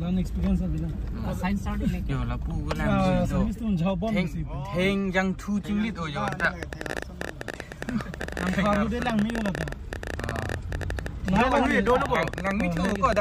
experience abi ừ, na. ta. Ang karu de lang mi yola ta. Ah. Lang mi do no bo. Lang mi thu ko da